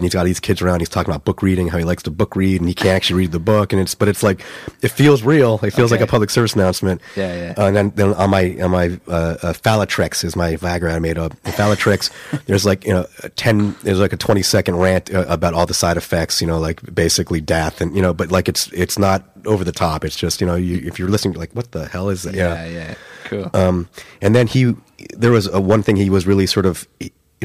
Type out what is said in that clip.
and he's got these kids around. He's talking about book reading, how he likes to book read, and he can't actually read the book. And it's but it's like it feels real. It feels okay. like a public service announcement. Yeah, yeah. Uh, and then, then, on my on my uh, uh, Falatrex is my Viagra I made up. And Falatrex, there's like you know ten. There's like a twenty second rant uh, about all the side effects. You know, like basically death, and you know, but like it's it's not over the top. It's just you know, you, if you're listening, you're like, what the hell is that? Yeah, yeah, yeah. cool. Um, and then he there was a, one thing he was really sort of, you